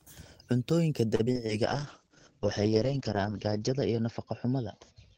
Cuntooyinka dabiiciga ahi waxay yarayn karaan gaajada iyo nafaqo-xumada.